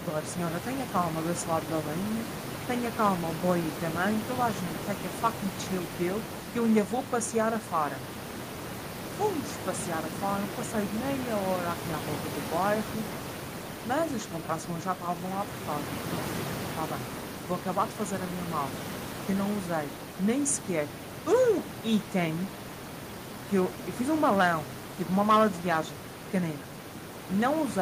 puder, senhora. Tenha calma desse lado da linha. Tenha calma, o boy também. Toda a gente take a fucking chill pill que eu ainda vou passear afora. Fomos passear a Faro, passei de meia hora aqui à volta do bairro, mas as contrações já estavam a apertar e pronto, está bem. Vou acabar de fazer a minha mala, que eu não usei nem sequer um item, que eu, eu fiz um balão, tipo uma mala de viagem, pequenina. Não